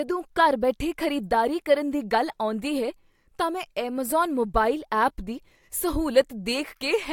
ਜਦੋਂ ਘਰ ਬੈਠੇ ਖ਼ਰੀਦਦਾਰੀ ਕਰਨ ਦੀ ਗੱਲ ਆਉਂਦੀ ਹੈ ਤਾਂ ਮੈਂ ਐੱਮਾਜ਼ਾਨ ਮੋਬਾਈਲ ਐਪ ਦੀ ਸਹੂਲਤ ਦੇਖ ਕੇ